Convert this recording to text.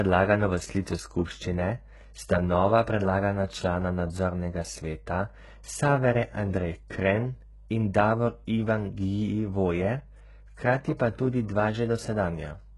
predlagano v sklicu skupščine, sta nova predlagana člana nadzornega sveta Save Re Andrej Kren in Davor Ivan Gjivoje, hkrati pa tudi dva že dosedanja.